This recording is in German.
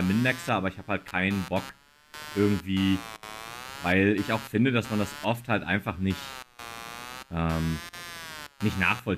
Minmaxer, aber ich habe halt keinen Bock irgendwie, weil ich auch finde, dass man das oft halt einfach nicht, ähm, nicht nachvollziehen